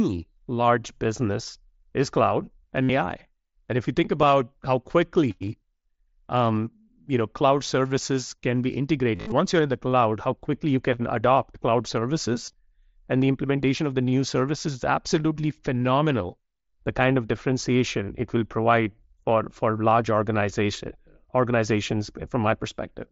any large business is cloud and AI. And if you think about how quickly, um, you know, cloud services can be integrated. Once you're in the cloud, how quickly you can adopt cloud services, and the implementation of the new services is absolutely phenomenal. The kind of differentiation it will provide for for large organization organizations, from my perspective.